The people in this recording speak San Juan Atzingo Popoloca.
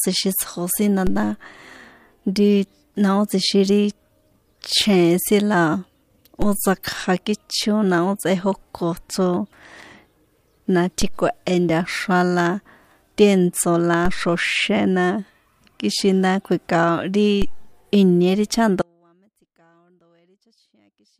tsjixin tsjo sin na ndá ri na ó tsjixin ri xjeen sin la ó tsakja kícho na ó tsꞌejóko ichro na tjiko̱he ntaxra la tèntso̱ la xro̱xé na kixin ndá kji̱kao̱ ri ìnie ri chajan kixin